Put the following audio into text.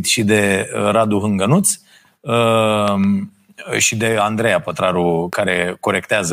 și de uh, Radu Hângănuț uh, și de Andreea Pătraru, care corectează